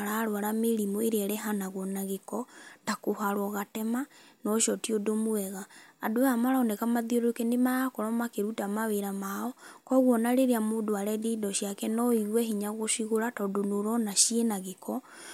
mararũara mĩrimũ ĩrĩa ĩrehanagwo na gĩko, ta kũharwo gatema, na ũcio ti ũndũ mwega. Andũ aya maroneka mathiũrũrũkĩte, nĩ marakorwo makĩruta mawĩra mao, kũguo ona rĩrĩa mũndũ arendia indo ciake no wĩigue hinya gũcigũra, tondũ nĩ ũrona ciĩna gĩko.